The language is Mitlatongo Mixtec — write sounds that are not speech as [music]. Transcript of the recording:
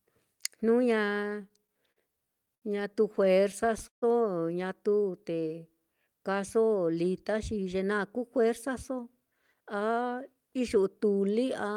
jnu ña [hesitation] ñatu juerzaso, ñatu te kaaso lita, xi ye naá kuu juerzaso a iyu'u tuli, a